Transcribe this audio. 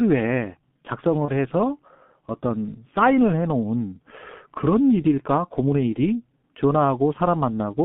서류에 작성을 해서 어떤 사인을 해놓은 그런 일일까 고문의 일이 전화하고 사람 만나고